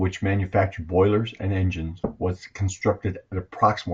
which manufactured boilers and engines was constructed at approximately